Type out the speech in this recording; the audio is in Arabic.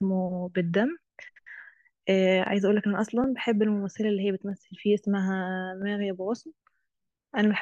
اسمه بالدم آه عايزه اقول لك انا اصلا بحب الممثله اللي هي بتمثل فيه اسمها ماغي ابو غصن انا